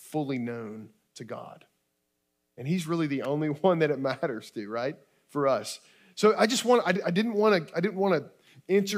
fully known to God. And He's really the only one that it matters to, right? For us. So I just want, I, I didn't want to, I didn't want to enter